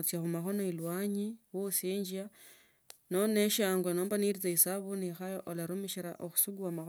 nochiya mmakhoni elwanyi nosinjia noli ne eshiangwe nomba nelisa esabuni ikhaya olonimishela khusugwa amakhono